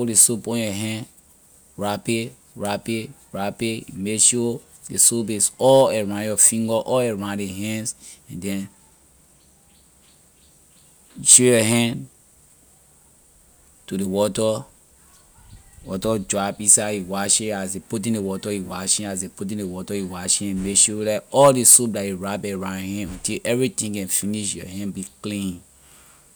put ley soap on your hand rap it rap it rap it make sure the soap is all around your finger all round ley hands and then show your hand to ley water, water drop inside it you wash it as ley putting ley water you washing as ley putting ley water you washing and make sure leh all ley soap that you rap around your hand until everything can finish your hand be clean.